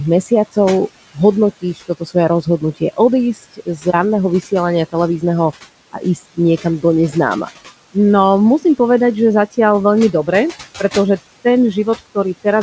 mesiacov hodnotíš toto svoje rozhodnutie odísť z ranného vysielania televízneho a ísť niekam do neznáma? No, musím povedať, že zatiaľ veľmi dobre, pretože ten život, ktorý teraz